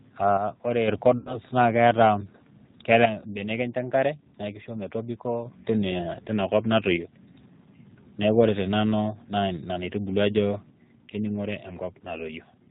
Ah ore irkodos na keeta benek enche enkare, neeku kisho metobiko enaa tinakop natoyio, neeku ore tenanu naa, nena aitubulu ajo kening'ore enkop natoyio.